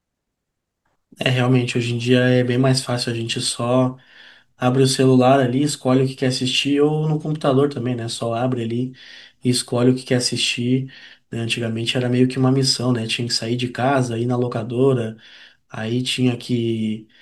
É realmente hoje em dia é bem mais fácil a gente só abre o celular ali, escolhe o que quer assistir ou no computador também, né? Só abre ali e escolhe o que quer assistir. né? Antigamente era meio que uma missão, né? Tinha que sair de casa, ir na locadora, aí tinha que